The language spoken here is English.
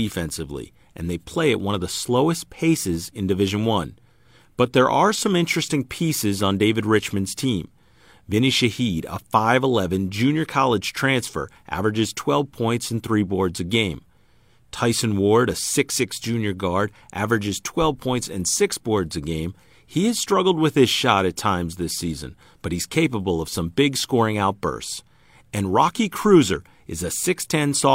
defensively, and they play at one of the slowest paces in Division 1. But there are some interesting pieces on David Richman's team. Vinny Shahid, a 5'11 junior college transfer, averages 12 points and 3 boards a game. Tyson Ward, a 6'6 junior guard, averages 12 points and 6 boards a game. He has struggled with his shot at times this season, but he's capable of some big scoring outbursts. And Rocky Kreuser is a 6'10